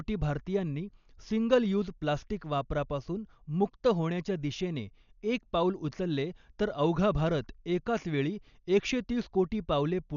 कोटी भारतीयांनी single use plastic वापरापासून मुक्त होण्याच्या दिशेने एक पाऊल उचलले तर अवघा भारत एकाच वेळी एकशे तीस कोटी पावले